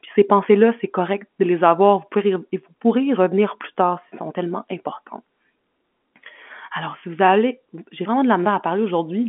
puis ces pensées-là, c'est correct de les avoir, vous pourrez, vous pourrez y revenir plus tard si sont tellement importantes. Alors, si vous allez, j'ai vraiment de la à parler aujourd'hui.